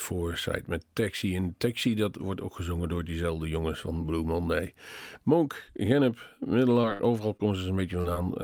Forsythe met Taxi. En Taxi, dat wordt ook gezongen door diezelfde jongens van Blue Monday. Monk, Gennep, Middelaar, overal komen ze een beetje vandaan.